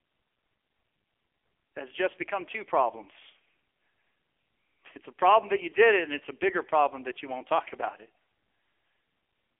has just become two problems. It's a problem that you did it, and it's a bigger problem that you won't talk about it.